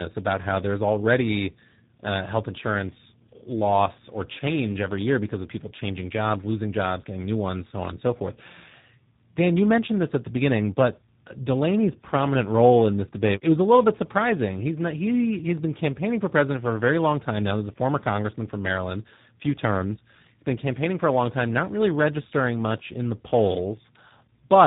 this about how there's already uh, health insurance loss or change every year because of people changing jobs, losing jobs, getting new ones, so on and so forth. Dan, you mentioned this at the beginning, but Delaney's prominent role in this debate it was a little bit surprising. He's not, he he's been campaigning for president for a very long time now. There's a former congressman from Maryland, few terms. He's been campaigning for a long time, not really registering much in the polls,